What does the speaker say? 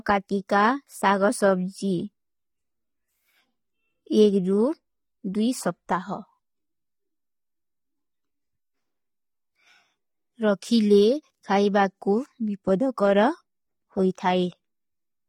ଅନକାତିକା ସାଗଃ ସବଜୀ ଏକ ଦୂ ଦୂ ସବତା ହୂଁ। ରଖୀ ଲେ ଖାଈବା କୋ ମିପଦଖର ହୋଈ ଥାଈ।